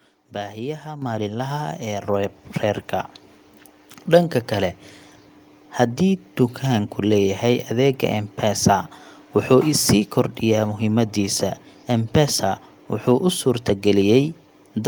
baahiyaha maalinlaha ah ee reerka. Dhanka kale, haddii dukaanku leeyahay adeegga M-Pesa, wuxuu sii kordhiyaa muhiimaddiisa. M-Pesa wuxuu u suurta galiyay